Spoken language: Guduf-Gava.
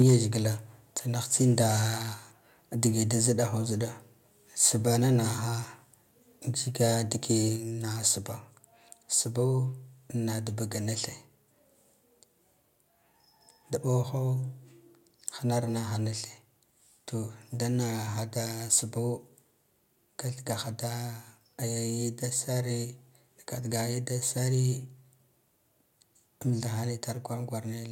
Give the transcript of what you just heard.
yaz gila tsanah tsin da dige da zaɗaho zida sbana nighaha zika dige naha sba sbo in a da buga nithe da mɓoho hanarha nithe to da naha da sbo kath gaha da ehh ya dadd gare gadgaha ya dadda sare amɗha hana itar kwanan kwarane